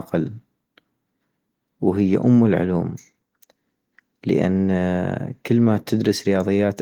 العقل ،- وهي ام العلوم، لان كلما تدرس رياضيات